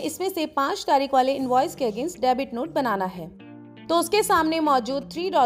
इसमें से पाँच तारीख वाले इन्वॉइस के अगेंस्ट डेबिट नोट बनाना है तो उसके सामने मौजूद थ्री डॉट्स